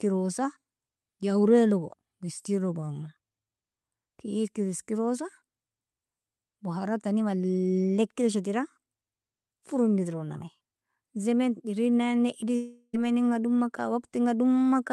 kidkirosa, jawrelogo gistirgo imo kidkirosa, boharattani mallek idachatira furounna idroname, zemin irin nanne idisen zemininga dummakga waktinga dummakaga